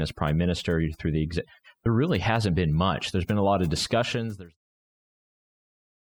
as prime minister through the exit. There really hasn't been much. There's been a lot of discussions. There's the budget that they've